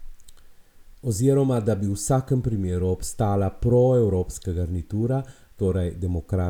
Oziroma, da bi v vsakem primeru obstala proevropska garnitura, torej Demokratska